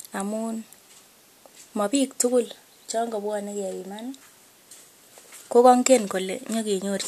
amun ma biik tugul chon kobwone kenyokebiman kogoingen kole nyokenyorjin.